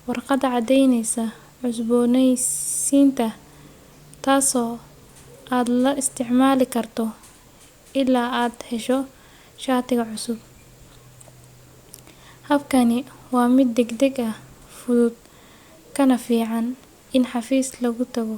waraqad shegeysa cusboneysiga tas oo aad la isticmali karto ila aad hesho shatiga cusub, habkani waa miid dag dag ah fuduud kana fican in xafis lagu tago.